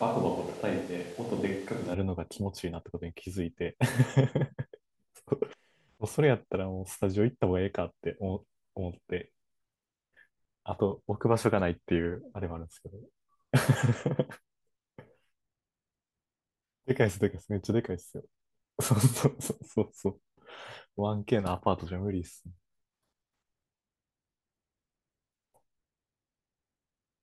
バコバコ叩いて音でっかくなるのが気持ちいいなってことに気づいて もうそれやったらもうスタジオ行った方がええかって思思って、あと置く場所がないっていうあれもあるんですけど。でかいっす、でかいっす。めっちゃでかいっすよ。そうそうそうそうそう。1K のアパートじゃ無理っすね。